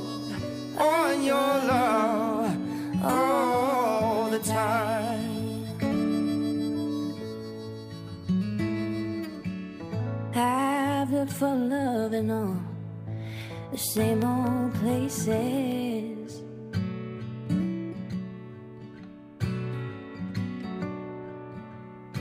on your love all the time. I've looked for love in all the same old places.